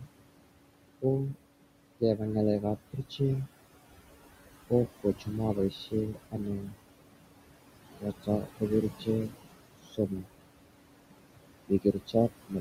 ,ko ngepa ng'alek ap kerichek ko kocham apaishe ane chotok ko kerichek somok. Mi kerichat